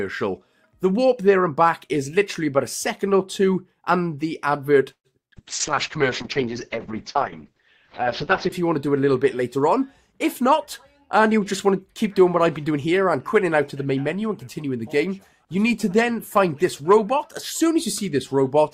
commercial. The warp there and back is literally about a second or two, and the advert slash commercial changes every time. Uh, so that's if you want to do it a little bit later on. If not, and you just want to keep doing what I've been doing here and quitting out to the main menu and continuing the game, you need to then find this robot. As soon as you see this robot,